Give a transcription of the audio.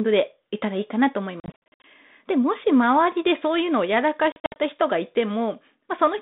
ンドでいたらいいかなと思います。で、もし周りでそういうのをやらかしちゃった人がいても、まあ、その